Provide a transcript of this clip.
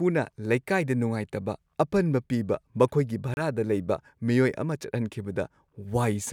ꯃꯄꯨꯅ ꯂꯩꯀꯥꯏꯗ ꯅꯨꯡꯉꯥꯢꯇꯕ ꯑꯄꯟꯕ ꯄꯤꯕ ꯃꯈꯣꯏꯒꯤ ꯚꯔꯥꯗ ꯂꯩꯕ ꯃꯤꯑꯣꯏ ꯑꯃ ꯆꯠꯍꯟꯈꯤꯕꯗ ꯋꯥꯏ